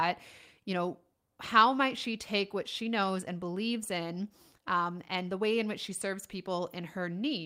at, you know, how might she take what she knows and believes in um, and the way in which she serves people in her niche